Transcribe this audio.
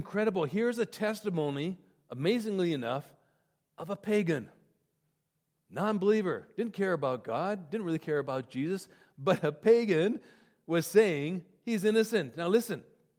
incredible. Here's a testimony, amazingly enough, of a pagan, non believer, didn't care about God, didn't really care about Jesus, but a pagan was saying he's innocent. Now listen,